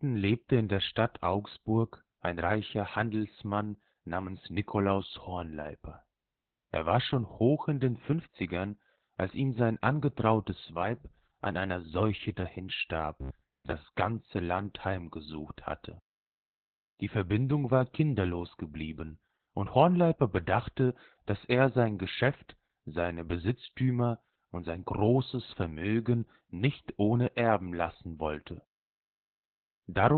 lebte in der Stadt Augsburg ein reicher Handelsmann namens Nikolaus Hornleiper. Er war schon hoch in den Fünfzigern, als ihm sein angetrautes Weib an einer Seuche dahinstarb, die das ganze Land heimgesucht hatte. Die Verbindung war kinderlos geblieben, und Hornleiper bedachte, dass er sein Geschäft, seine Besitztümer und sein großes Vermögen nicht ohne Erben lassen wollte. Darum